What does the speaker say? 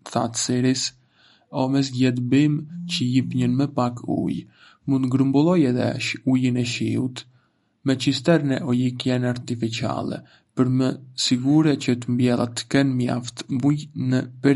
thatësirës o me zgjedhë bimë çë lîpënjën më pak ujë. Mund të grumbulloj edhe ujin e shiut me cisterne o liqene artificiale, për me sigurue çë të mbjellat të kenë mjaft ujë në